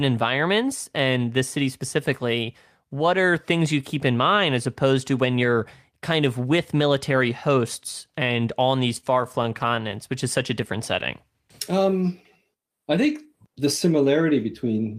environments and this city specifically, what are things you keep in mind as opposed to when you're kind of with military hosts and on these far-flung continents, which is such a different setting? Um, I think the similarity between,